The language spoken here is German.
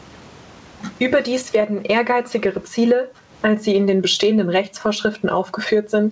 Überdies werden ehrgeizigere Ziele, als sie in den bestehenden Rechtsvorschriften aufgeführt sind,